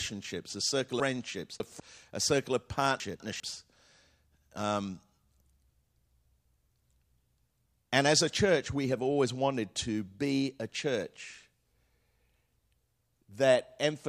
relationships, a circle of friendships, a circle of partnerships. Um, and as a church, we have always wanted to be a church that